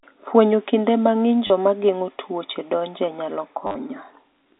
fwenyo kinde ma ng'injo ma geng'o tuoche donje nyalo konyo